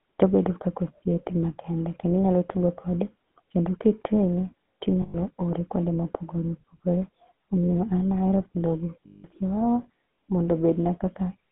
tobedo kaka osipni makende kendo inyalo tugo kode kendo ka i train e tinyalo ore kuonde mopogore opogore, omiyo an ahero pidho guok chiwawa mondo obedna kaka